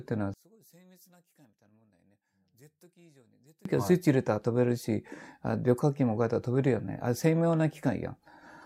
ていうのはすごい精密な機械みたいなもんだよね。うん、ジェット機以上に、ジェット機はスイッチ入れたら飛べるし、はい、あ旅客機もこうやったら飛べるよね。あ、精妙な機械やん。